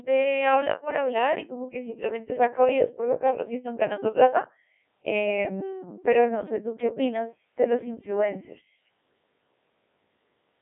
gente habla por hablar y como que simplemente saca videos por sacarlos y están ganando plata. Em, pero no sé, ¿tú qué opinas de los influencers?